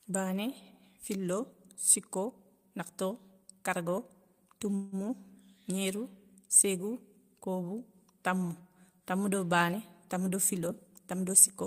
Bané, filo, siko, nakhto; kargo. toumou. gnérou. ségou. kobou. tamou. Tamou do bané, tamou do filo tamou, do siko,